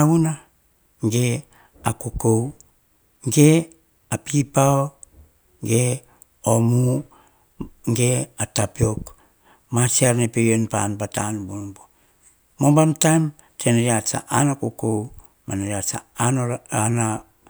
pauna ge, a kokov, ge a pipao, ge o mu, ge a tapiok ma tsi ar nene pe u an enu pa tanubunubu. Ubam taim pa tsene reats a an o kokou tsene reats a om